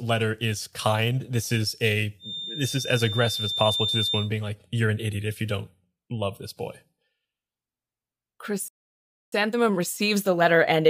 letter is kind. This is a this is as aggressive as possible to this woman being like, you're an idiot if you don't love this boy. Chrysanthemum receives the letter and